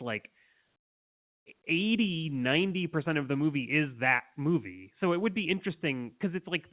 like 80, 90% of the movie is that movie. So it would be interesting because it's like,